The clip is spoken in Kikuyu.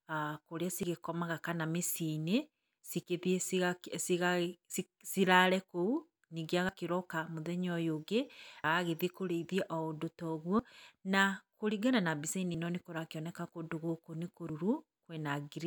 kũrĩa cigĩgĩkomaga, kana mĩciĩ-inĩ, cigĩthiĩ ciga ciga cirare kũu, ningĩ agakĩroka mũthenya ũyũ ũngĩ, agagĩthiĩ kũrĩithia o ũndũ ta ĩguo, na kũringana na mbica-inĩ ĩno, nĩ kũrakĩoneka kũndũ gũkũ nĩ kũruru, kwĩna ngirini,